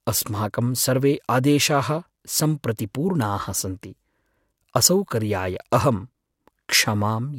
अस्माकं सर्वे आदेशाः सम्प्रति पूर्णाः सन्ति। असौकर्याय अहं क्षमां